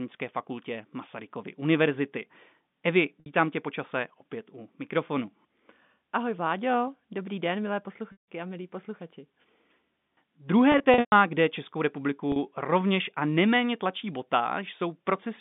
právnické fakultě Masarykovy univerzity. Evi, vítám tě počase opět u mikrofonu. Ahoj Vláďo, dobrý den, milé posluchačky a milí posluchači. Druhé téma, kde Českou republiku rovněž a neméně tlačí botáž, jsou procesní